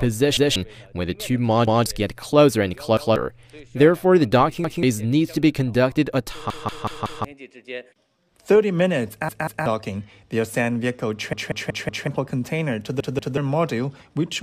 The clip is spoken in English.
position when the two modules get closer and closer. Therefore, the docking phase needs to be conducted autonomously. 30 minutes after the docking, the ascent vehicle transfers the sample container to the return module, which